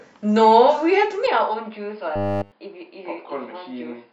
no we have to make our own juice [what] if we if we if we want juice